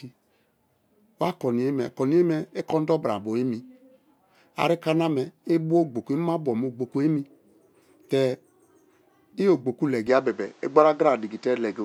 wa koniyeme, koniyeme i kondo brabo bo emi̱ ari kaname i̱ bo̱ ogboku ị ma bo̱ ogboku emi te i̱ ogboku legiye bebe-e i gbori agara di̱ki̱te